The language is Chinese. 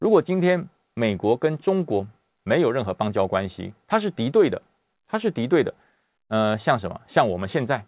如果今天美国跟中国没有任何邦交关系，它是敌对的，它是敌对的。呃，像什么？像我们现在